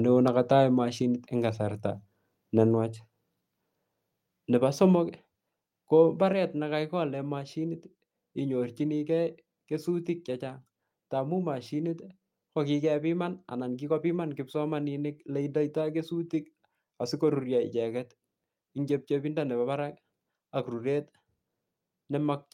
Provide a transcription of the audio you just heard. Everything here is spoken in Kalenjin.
neoo nekotoyor moshinit en kasarta nenwach nepo somok ko mbaret nekakikolen moshinit inyorchinikee kesutik chechang tamun moshinit kokikebimani anan kikobiman kipsomaninik leindeito kesutik sikorurio icheket en chepchepindo nepo Barak ak ruret